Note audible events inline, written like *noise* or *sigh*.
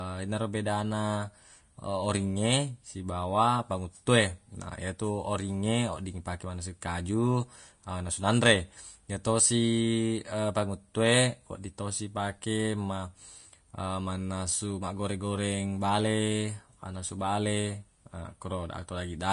*hesitation* yenaro bedana oringnge sibawa panguttue na yetu oringnge odding ipake mannasu kaju mannasu nanre ya tosi panguttue wedding tosi ipake ma- *hesitation* mannasu maggore-goreng bale mannasu bale koro atau